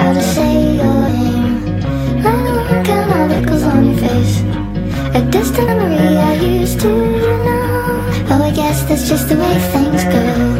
to say your name. Let me work out all the freckles on your face. A distant memory I used to know. Oh, I guess that's just the way things go.